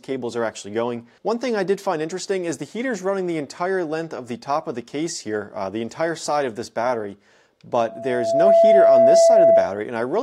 cables are actually going. One thing I did find interesting is the heater's running the entire length of the top of the case here, uh, the entire side of this battery but there's no heater on this side of the battery, and I really